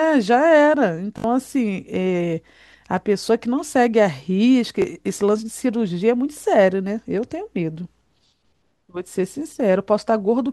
já era. Então, assim, é, a pessoa que não segue a risca, esse lance de cirurgia é muito sério, né? Eu tenho medo. Vou te ser sincero, eu posso estar gordo o